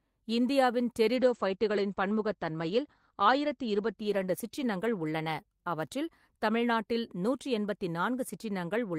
இந்தியாவின் டெரிடோஃபைட்டுகளின் பன்முகத்தன்மையில் ஆயிரத்தி இருபத்தி இரண்டு சிற்றினங்கள் உள்ளன. அவற்றில் தமிழ்நாட்டில் நூற்றி எண்பத்தி நான்கு சிற்றினங்கள்